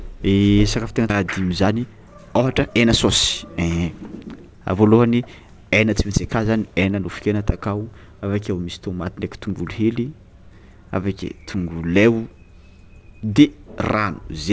Ny sakafo tengna dimy zany ôhatra hena saosy voalohany hena tsy maintsy aka zany, hena nofonkena ata akao avekeo misy tômaty ndraiky, tôngolo hely avakeo tôngolo ley o ,de rano zay